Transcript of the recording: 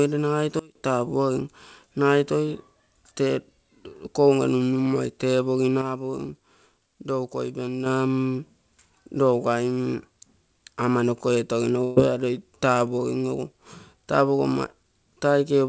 nagai toi tapuogim. Nagai tee iko unge nunnumoi tepogino apogim loukoi-penna mm lougai amanoko etogino egu toi ia loi tapuogim egu taa pogomma taa aike